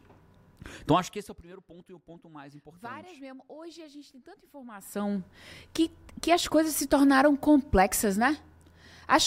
Então acho que esse é o primeiro ponto e o ponto mais importante. Várias mesmo. Hoje a gente tem tanta informação que, que as coisas se tornaram complexas, né? As